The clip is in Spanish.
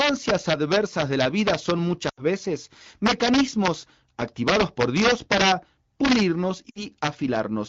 adversas de la vida son muchas veces mecanismos activados por Dios para pulirnos y afilarnos,